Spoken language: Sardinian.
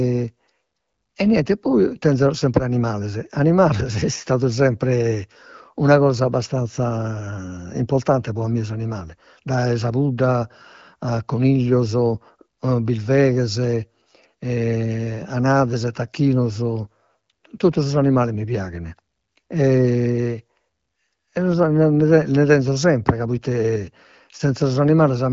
e niente, e poi tenzo sempre animales, animales est istadu sempre una cosa abbastanza importante, pro a mie s'animale, dai sa pudda, a coniglios birveghes anades e tacchinos, totu sos animales mi piaghen nde tenzo sempre ca proite senza sos animales a